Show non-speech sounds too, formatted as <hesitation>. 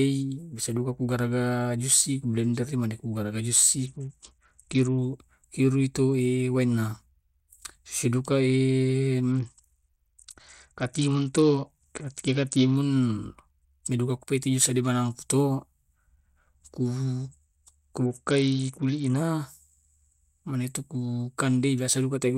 kandei, bisa duga ku garaga jussi, kubelender ki mane ku garaga jussi, kiru kiru <hesitation> wainna. <hesitation> Sisidukai <hesitation> katimun to, yake katimun <hesitation> madukaki peti si te banangku to ku ku <hesitation> ukai kuli'na, manetu ku kandei, biasa duka teai ku